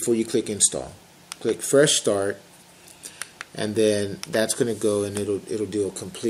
before you click install. Click fresh start and then that's going to go and it'll it'll do a complete